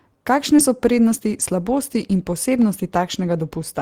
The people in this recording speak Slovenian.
Kakšne so prednosti, slabosti in posebnosti takšnega dopusta?